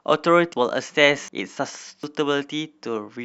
authorities will assess its suitability to